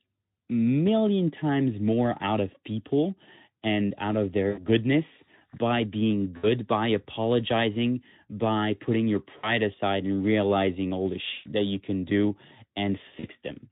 million times more out of people and out of their goodness by being good, by apologizing, by putting your pride aside and realizing all the shit that you can do and fix them.